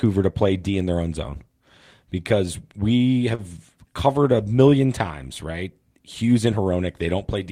to play D in their own zone? Because we have covered a million times, right? Hughes and Hronek, they don't play